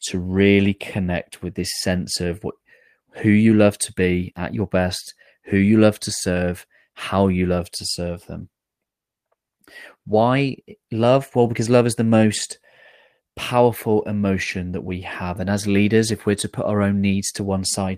to really connect with this sense of what, who you love to be at your best, who you love to serve, how you love to serve them. Why love? Well, because love is the most powerful emotion that we have. And as leaders, if we're to put our own needs to one side